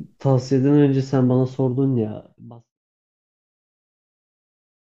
tavsiyeden önce sen bana sordun ya basketbol da oynuyorum bu arada ben.